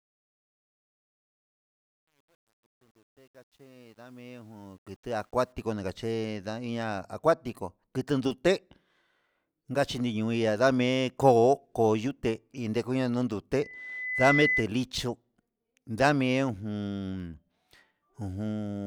chaka iña ndikun nduké ikue tunduté, ikache ndame jun ukutie akuatiko ndukaché iña'a, acuatico kutu ndunté yachi ndinu ihá ndame'e koo koo yuté, indekuña ndonduté ndame te licho'o, dame ujun jun